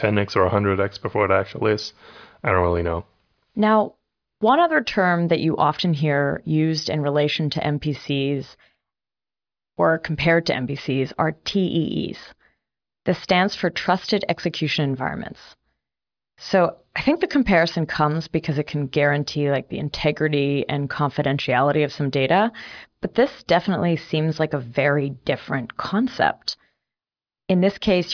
10x or 100x before it actually is. I don't really know. Now, one other term that you often hear used in relation to MPCs or compared to MPCs are TEEs. This stands for Trusted Execution Environments. So I think the comparison comes because it can guarantee like the integrity and confidentiality of some data, but this definitely seems like a very different concept. In this case,